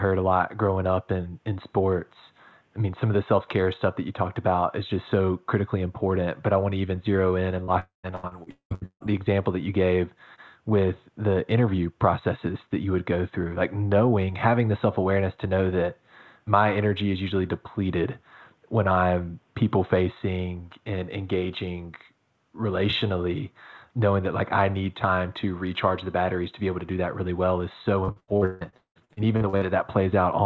heard a lot growing up in in sports. I mean, some of the self care stuff that you talked about is just so critically important. But I want to even zero in and lock in on what you talked about, the example that you gave with the interview processes that you would go through, like knowing, having the self awareness to know that my energy is usually depleted when I'm people facing and engaging relationally knowing that like I need time to recharge the batteries to be able to do that really well is so important and even the way that that plays out